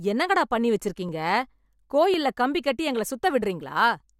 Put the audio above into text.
என்னங்கடா பண்ணி வச்சிருக்கீங்க கோயில்ல கம்பி கட்டி எங்கள சுத்த விடுறீங்களா